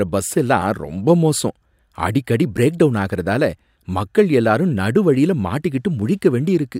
பஸ்ஸெல்லாம் ரொம்ப மோசம், அடிக்கடி பிரேக் டவுன் ஆகறதால மக்கள் எல்லாரும் நடுவழியில மாட்டிக்கிட்டு முழிக்க வேண்டியிருக்கு.